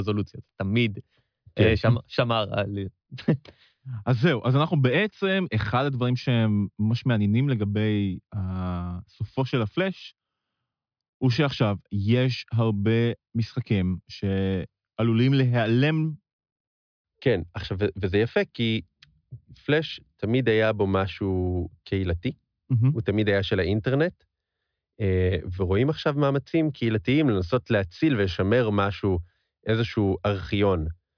ברזולוציה, זה תמיד כן. שמ, שמר על... אז זהו, אז אנחנו בעצם, אחד הדברים שהם ממש מעניינים לגבי uh, סופו של הפלאש, הוא שעכשיו יש הרבה משחקים שעלולים להיעלם. כן, עכשיו, וזה יפה, כי פלאש תמיד היה בו משהו קהילתי, mm-hmm. הוא תמיד היה של האינטרנט, אה, ורואים עכשיו מאמצים קהילתיים לנסות להציל ולשמר משהו, איזשהו ארכיון.